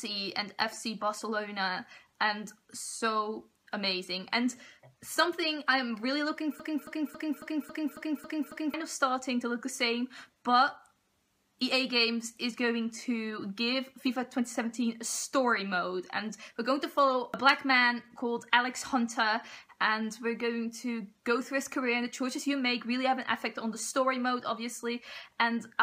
and FC Barcelona and so amazing. And something I'm really looking forward kind of starting to look the same, but EA Games is going to give FIFA 2017 a story mode and we're going to follow a black man called Alex Hunter and we're going to go through his career and the choices you make really have an effect on the story mode obviously and